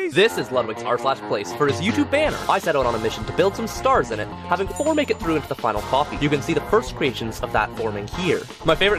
This is Ludwig's R slash place for his YouTube banner. I set out on a mission to build some stars in it, having four make it through into the final copy. You can see the first creations of that forming here. My favorite